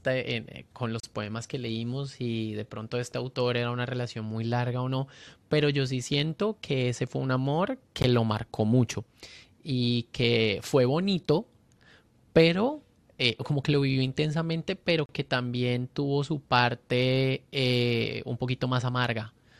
en- eh, con los poemas que leímos, si de pronto este autor era una relación muy larga o no, pero yo sí siento que ese fue un amor que lo marcó mucho y que fue bonito pero eh, como que lo vivió intensamente, pero que también tuvo su parte eh, un poquito más amarga,